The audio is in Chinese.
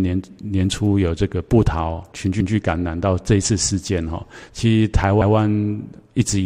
年年初有这个布桃群聚感染到这次事件吼，其实台湾一直以